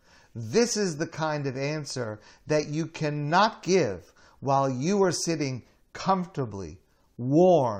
This is the kind of answer that you cannot give while you are sitting comfortably warm